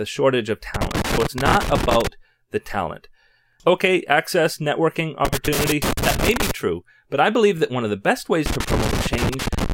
a shortage of talent. So it's not about the talent. Okay, access, networking, opportunity, that may be true, but I believe that one of the best ways to promote change is